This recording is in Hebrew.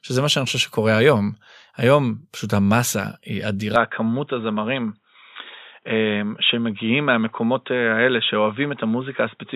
שזה מה שאני חושב שקורה היום. היום פשוט המאסה היא אדירה, כמות הזמרים אה, שמגיעים מהמקומות אה, האלה, שאוהבים את המוזיקה הספציפית